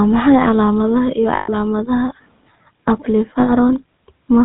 maxay calaamadaha iyo calaamadaha Ablepharon